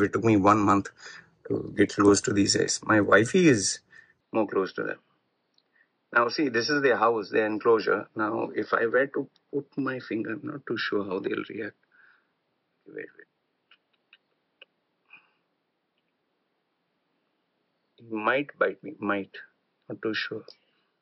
it took me one month to get close to these guys my wifey is more close to them now see this is their house their enclosure now if i were to put my finger I'm not too sure how they'll react wait wait He might bite me, might. Not too sure.